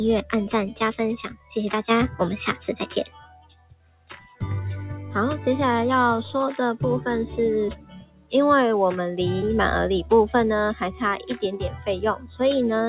阅、按赞、加分享，谢谢大家，我们下次再见。好，接下来要说的部分是，因为我们离满额礼部分呢还差一点点费用，所以呢